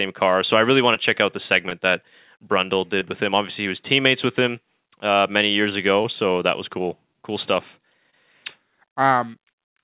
same car. So I really want to check out the segment that Brundle did with him. Obviously, he was teammates with him uh, many years ago, so that was cool, cool stuff. Um,